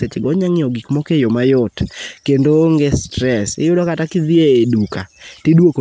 seche go onya ng'iewo gik moko eyo mayot kendo oonge stress .Iyudo kidhi e duka tiduoko